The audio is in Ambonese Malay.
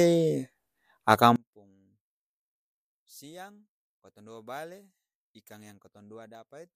akang pung siang, katong dua bale, ikang yang kotong dua dapa